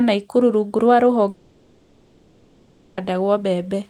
Nakuru rungu rwa rũhonge kũhandagwo mbembe